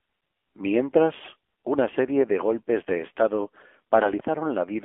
Mientras, una serie de golpes de estado paralizaron la vida